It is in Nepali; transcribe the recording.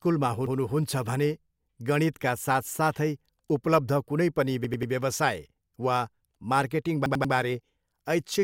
स्कुलमा हुनुहुन्छ भने गणितका साथसाथै उपलब्ध कुनै पनि व्यवसाय वा मार्केटिङबारे ऐच्छिक